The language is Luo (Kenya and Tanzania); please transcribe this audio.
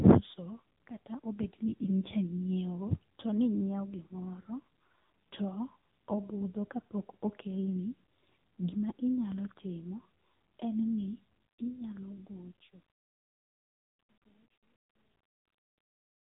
jauso kata obet ni in janyieo to ninyieo gimoro to obudho kapok okelni, gima inyalo timo en ni inyalo gocho, kigocho tinyalo penjo